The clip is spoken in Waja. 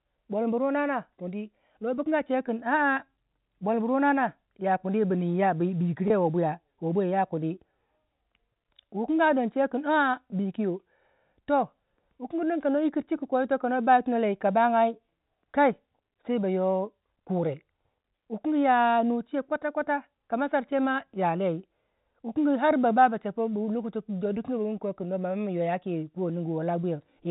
pikangu ma kweye yir tuno ningu